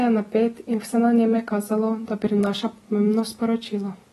je napet in vse na njem je kazalo, da prinaša pomembno sporočilo.